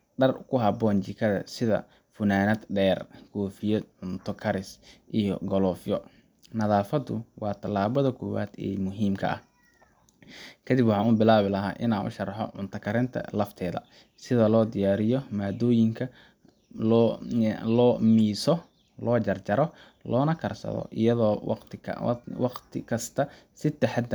dhar ku habboon jikada sida funaanad dheer, koofiyad cunto karis, iyo galoofyo. Nadaafaddu waa tallaabada koowaad ee muhiimka ah. Kadib waxaan bilaabi lahaa inaan u sharxo cunto karinta lafteeda sida loo diyaariyo maaddooyinka, loo miiso, loo jarjaro, loona karsado iyadoo waqti kasta si taxaddar